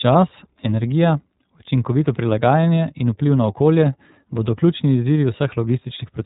Čas, energija, učinkovito prilagajanje in vpliv na okolje bodo ključni izzivi vseh logističnih